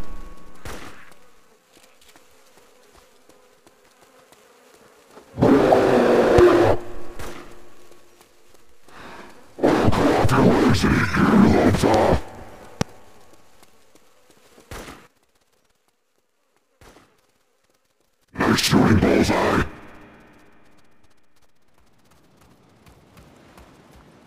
shooting bullseye!